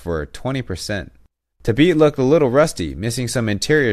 for 20%. Thabeet looked a little rusty, missing some interior